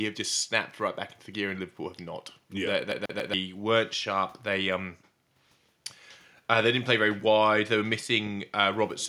have just snapped right back into gear, and Liverpool have not. Yeah. They, they weren't sharp. They um, uh, they didn't play very wide. They were missing uh, Robertson,